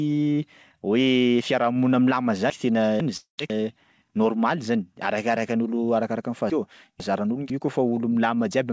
ndraiky hoe fiarahamonina milamina zany, zany ndraiky tena normaly zany, arakarakan'olo arakaraka ny fahazaran'olo nkeo io kaofa olo milamina jiaby